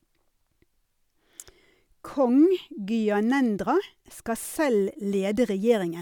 Kong Gyanendra skal selv lede regjeringen,